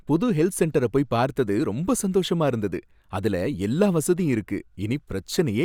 புது ஹெல்த் சென்டர போய் பார்த்தது ரொம்ப சந்தோஷமா இருந்தது, அதுல எல்லா வசதியும் இருக்கு, இனி பிரச்சனையே